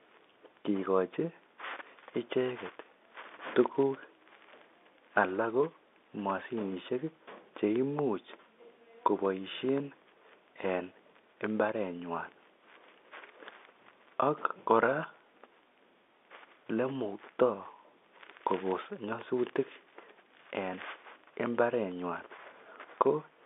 kikochi icheket tukuk alak ko moshinishek cheimuch koboishen en imbarenywan ak kora elemukto kobos nyosutik en imbarenywan ko